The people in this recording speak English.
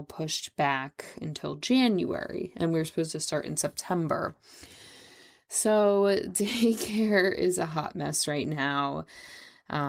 pushed back until January. And we are supposed to start in September. So, daycare is a hot mess right now.